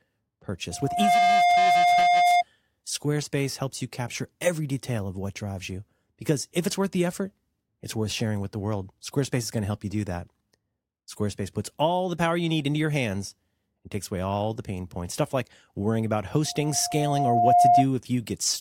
purchase. With easy to use tools and templates, Squarespace helps you capture every detail of what drives you because if it's worth the effort, it's worth sharing with the world. Squarespace is going to help you do that. Squarespace puts all the power you need into your hands and takes away all the pain points. Stuff like worrying about hosting, scaling, or what to do if you get